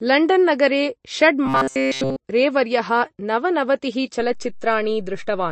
लण्डन्नगरे षड्मासेषु रे वर्यः नवनवतिः चलच्चित्राणि दृष्टवान्।